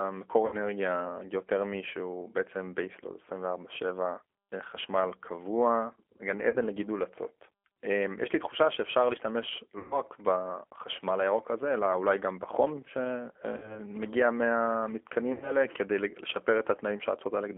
המקור אנרגיה גיאותרמי שהוא בעצם בייסלוד 24/7 אה, חשמל קבוע גן עדן לגידול עצות. אמ, יש לי תחושה שאפשר להשתמש לא רק בחשמל הירוק הזה אלא אולי גם בחום שמגיע אה, מהמתקנים האלה כדי לשפר את התנאים שהעצות האלה